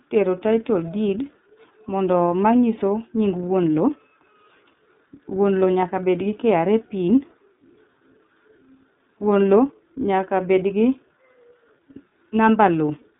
itero title deed mondo manyiso nying' wuon loo, wuon loo nyaka bed gi KRA pin, wuon looo nyaka bedgi namba loo